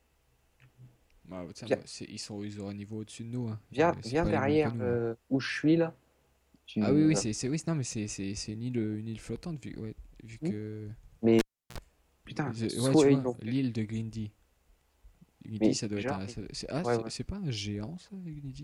Bah, bah, ils sont ils ont un niveau au-dessus de nous. Hein. Viens, Viens derrière hein. euh, où je suis là. Ah oui, oui, c'est oui, non, mais c'est une île, une île flottante vu, hmm. que. Mais Putain, ouais, l'île de Grindy. Grindy, mais ça doit être. C'est pas ah, un géant, ça, Grindy